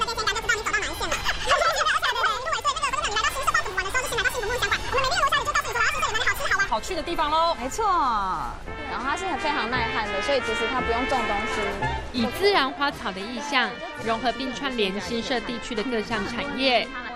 的电线杆，就知道你走到哪一线了。很清晰没有？而且不会迷路。所以那个观众朋友，你来到新社不知道怎么玩的时候，就先来到幸福梦想馆，我们美丽的罗小姐就会告诉你说，来到新社有哪里好吃、好玩、好去的地方喽。没错，然后它是非常耐旱的，所以其实它不用种东西。以自然花草的意象。融合并串联新社地区的各项产业，